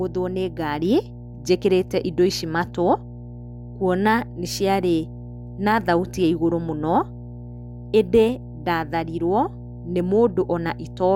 ngĩgũthwo nĩ ngari, njĩkĩrĩte indo ici matũ, kuona nĩ ciarĩ na thauti ya igũrũ mũno, indĩ ndatharirwo nĩ mũndũ o na itoĩ,